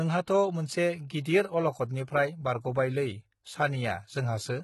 नोंहाथ मोनसे गिदिर अलखदनिफ्राय बारगबाय लै छानिया जोंहासो